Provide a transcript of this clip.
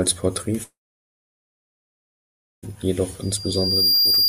als Porträtfotograf waren jedoch insbesondere die